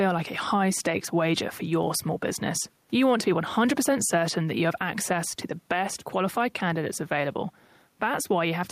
feel like a high stakes wager for your small business. You want to be 100% certain that you have access to the best qualified candidates available. That's why you have